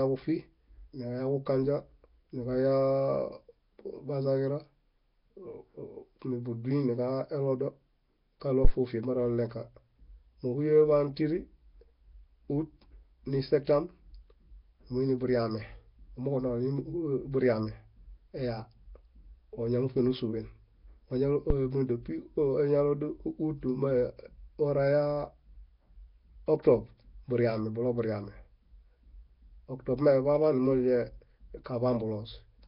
niġayaġuṗi, niġayaġukanźa, niġayaaa bazaġira, á- á- mímbuduy niġalodo kaɭo fófieb morelĩka. Móhuyeḃatiri út nisetãb, muiniburiame, omooġo noini buriame eyaa, oñamuṗe nósuḃen. Wáñalo- áa- módepi áa- éñalo de út waraya oktovr, buriame, buloburiame. Oktovr meḃaeḃaan numuɭie kaḃambuloos.